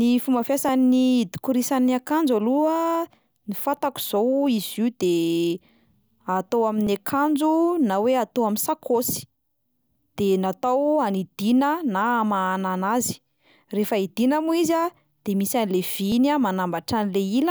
Ny fomba fiasan'ny hidikorisan'ny akanjo aloha a, ny fantako zao izy io de atao amin'ny akanjo na hoe atao amin'ny sakaosy, de natao hanidiana na hamahana anazy, rehefa hidiana moa izy a de misy anle vy iny a manambatra an'le ilany